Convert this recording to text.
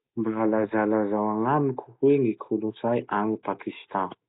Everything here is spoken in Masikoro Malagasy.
Mba lazalazao agnamiko hoe ny kolotsay agny Pakistan?